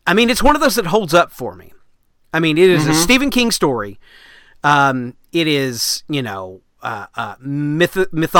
I mean, it's one of those that holds up for me. I mean, it is mm-hmm. a Stephen King story. Um, it is, you know, uh, uh, myth-